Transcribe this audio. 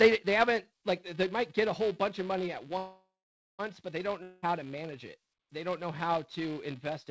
they they haven't like they might get a whole bunch of money at once, but they don't how to manage it. They don't know how to invest